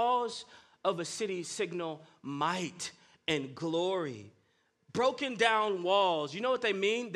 walls of a city signal might and glory. Broken down walls, you know what they mean?